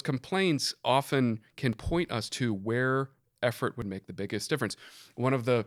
complaints often can point us to where effort would make the biggest difference. One of the